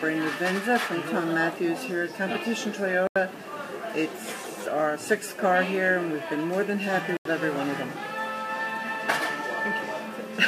brand new Venza from Tom Matthews here at Competition Toyota. It's our sixth car here, and we've been more than happy with every one of them.